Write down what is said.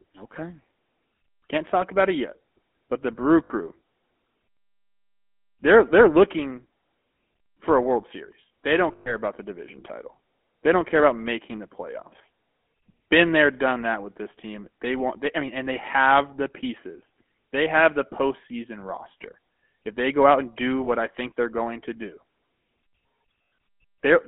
Okay. Can't talk about it yet. But the Brew Crew, they're they're looking for a World Series. They don't about the division title. They don't care about making the playoffs been there, done that with this team. They want, they, I mean, and they have the pieces. They have the postseason roster. If they go out and do what I think they're going to do, they